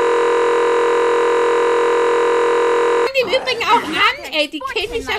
die im ah. Übrigen auch an, ey? Die kenne ich ja